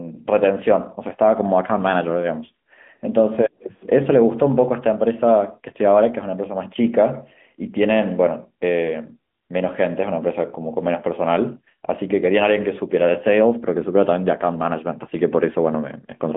retención, o sea, estaba como account manager, digamos. Entonces, eso le gustó un poco a esta empresa que estoy ahora, que es una empresa más chica y tienen, bueno, eh, menos gente, es una empresa como con menos personal. Así que querían alguien que supiera de sales, pero que supiera también de account management. Así que por eso, bueno, me, me